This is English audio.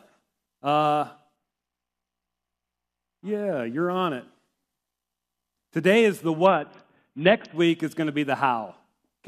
Uh, yeah, you're on it. Today is the what. Next week is going to be the how.